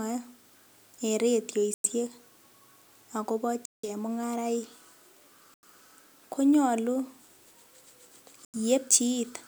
en redioisiek akobo chemung'araik konyolu iepchi it